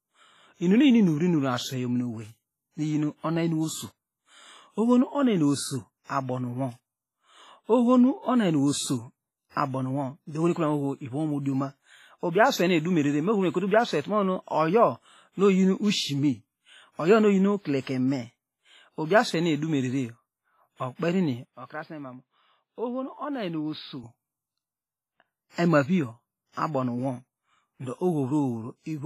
inumnujin nuronmuro minwi aswey ominowey nu iyinu onuonyanewey oso ohonu ohonu ohom onuonyame weyoso abonuwo, oho nu onuonyameutyso abonu wo ekrevekrevo ivomwom modioma ubi aswey nomu eniedumerere memekotu ubiaswey utomokunu oyo nu oyin ushime oyonu oyinu uklekemme ubi aswey nu eniedunerereye okper neni okrasen mamu ohonu onuoyanewei oso emaviyo abonunwo ndo ohovrohovro